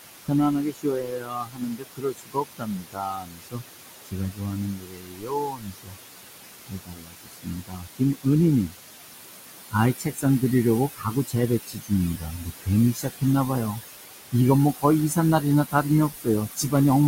편안하게 쉬어야 하는데 그럴 수가 없답니다. 하면서 제가 좋아하는 노래예요. 하면서 들어달라 하셨습니다. 김은희님. 아이 책상 드리려고 가구 재배치 중입니다. 근데 괜히 시작했나 봐요. 이건 뭐 거의 이삿날이나 다름이 없어요. 집안이